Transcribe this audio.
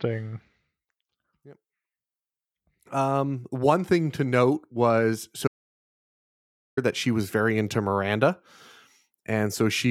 Interesting. Um, one thing to note was so that she was very into Miranda. And so she